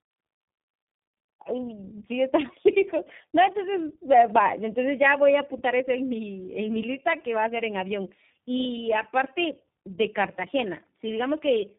Ay, sí, está lejos. No, entonces, eh, va, entonces ya voy a apuntar eso en mi, en mi lista que va a ser en avión. Y aparte de Cartagena, si digamos que,